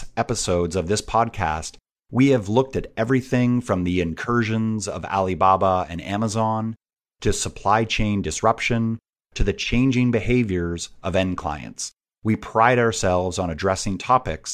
episodes of this podcast, we have looked at everything from the incursions of Alibaba and Amazon to supply chain disruption to the changing behaviors of end clients. We pride ourselves on addressing topics